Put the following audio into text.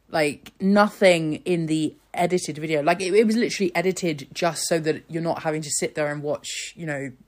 Like, nothing in the edited video, like, it, it was literally edited just so that you're not having to sit there and watch, you know,